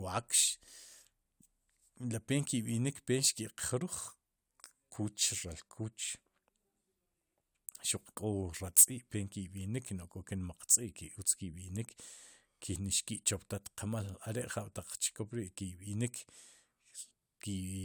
wakx, peen ki'b'inik pen xki'q jruj, kuch raal kuch, xuq k'o raal tz'i' peen ki'b'inik no'j k'o ke nmaq tz'i' ke utz ki'b'inik ke nixki'choptajtaq qmaal, are jab'taq chkop ri ki'b'inik